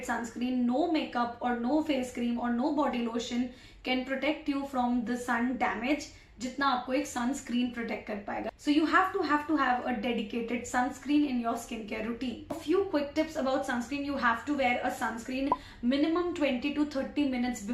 sunscreen no makeup or no face cream or no body lotion can protect you from the sun damage जितना आपको एक sunscreen protect कर पाएगा so you have to have to have a dedicated sunscreen in your skin care routine few quick tips about sunscreen you have to wear a sunscreen minimum 20 to 30 minutes